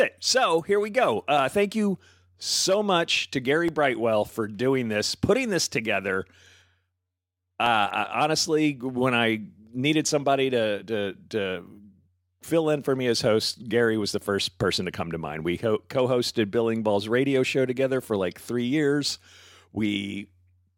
it. So here we go. Uh, thank you so much to Gary Brightwell for doing this, putting this together. Uh, honestly, when I needed somebody to to to fill in for me as host. Gary was the first person to come to mind. We co hosted Billing Ball's radio show together for like three years. We